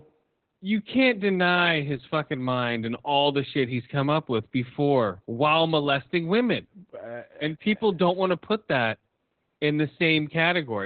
You can't deny his fucking mind and all the shit he's come up with before while molesting women. Uh, and people uh, don't want to put that in the same category,